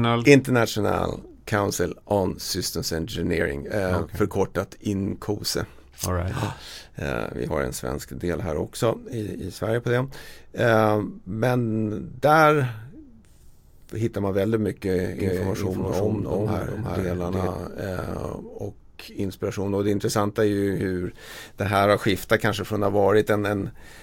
International Council on Systems Engineering, eh, förkortat INCOSE. All right. eh, vi har en svensk del här också i, i Sverige på det. Eh, men där hittar man väldigt mycket information om de här delarna eh, och inspiration. Och det intressanta är ju hur det här har skiftat kanske från att ha varit en, en,